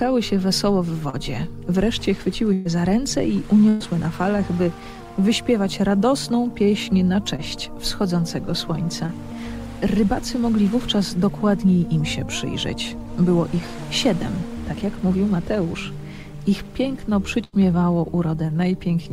się wesoło w wodzie. Wreszcie chwyciły się za ręce i uniosły na falach, by wyśpiewać radosną pieśń na cześć wschodzącego słońca. Rybacy mogli wówczas dokładniej im się przyjrzeć. Było ich siedem, tak jak mówił Mateusz. Ich piękno przyćmiewało urodę najpiękniejszych